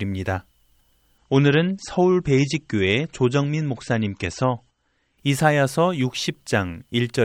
이어드립니다. 오늘은 서울 베이직교회 조정민 목사님께서 이사야서 60장 1절에서